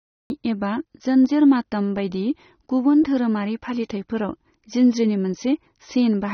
एबा जन्जीर मातम बायदि गुबुन धोरोमारि फालिथायफोराव जिनज्रिनि मोनसे सेइन